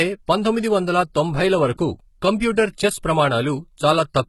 పంతొమ్మిది వందల తొంభైల వరకు కంప్యూటర్ చెస్ ప్రమాణాలు చాలా